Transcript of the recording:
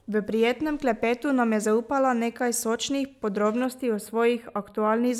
V prijetnem klepetu nam je zaupala nekaj sočnih podrobnosti o svojih aktualnih